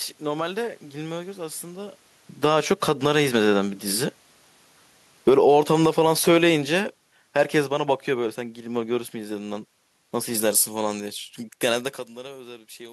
Mes- Normalde Gilmore Girls aslında daha çok kadınlara hizmet eden bir dizi. Böyle o ortamda falan söyleyince herkes bana bakıyor böyle sen Gilmore Girls mi izledin lan? Nasıl izlersin falan diye. Çünkü genelde kadınlara özel bir şey